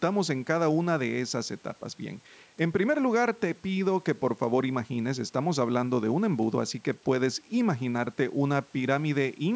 en cada una de esas etapas? Bien, en primer lugar te pido que por favor imagines, estamos hablando de un embudo, así que puedes imaginarte una pirámide